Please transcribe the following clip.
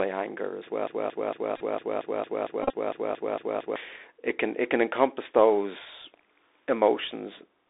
by anger as well. It can it can encompass those emotions